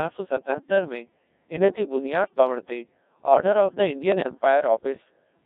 सौ सतहतर में इन जी बुनियाद पवण ते order of the Indian empire office